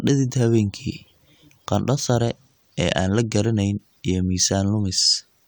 dhidid habeenkii, qandho sare oo aan la garanayn, iyo miisaan lumis.